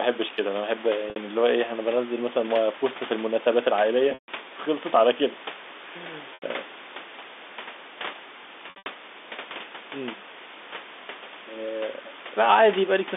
بحبش كده انا بحب يعني اللي هو ايه انا بنزل مثلا مو- بوست في المناسبات العائليه خلصت على كده آه، امم آه، لا عادي يبقى ليك